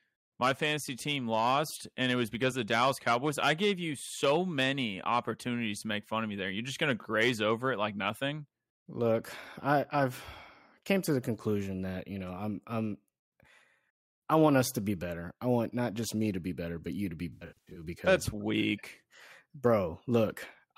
my fantasy team lost and it was because of the Dallas Cowboys. I gave you so many opportunities to make fun of me there. You're just gonna graze over it like nothing. Look, I, I've came to the conclusion that you know I'm I'm I want us to be better. I want not just me to be better, but you to be better too. Because that's weak, bro. Look,